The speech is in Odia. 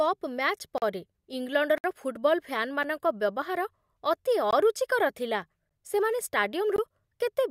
କପ୍ ମ୍ୟାଚ୍ ପରେ, ଇଂଲଣ୍ଡର ଫୁଟ୍‌ବଲ୍ ଫ୍ୟାନ୍‌ମାନଙ୍କ ବ୍ୟବହାର ଅତି ଅରୁଚିକର ଥିଲା, ସେମାନେ ଷ୍ଟାଡିୟମ୍‌ରୁ କେତେ